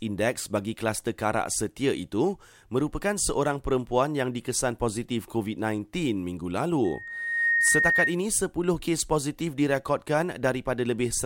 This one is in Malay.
indeks bagi kluster karak setia itu merupakan seorang perempuan yang dikesan positif COVID-19 minggu lalu. Setakat ini, 10 kes positif direkodkan daripada lebih